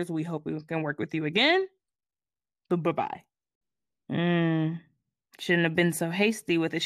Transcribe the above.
We hope we can work with you again. But bye bye. Mm, shouldn't have been so hasty with it.